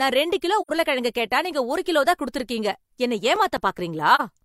நான் ரெண்டு கிலோ உருளக்கிழங்கு கேட்டா நீங்க ஒரு கிலோ தான் கொடுத்துருக்கீங்க. என்ன ஏமாத்த பார்க்குறீங்களா?